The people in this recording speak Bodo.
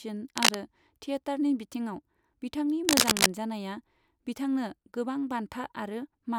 आरो थियेटारनि बिथिङाव बिथांनि मोजां मोनजानाया बिथांनो गोबां बान्था आरो